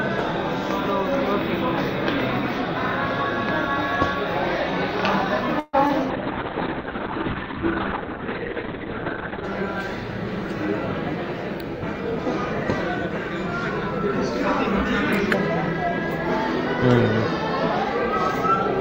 嗯。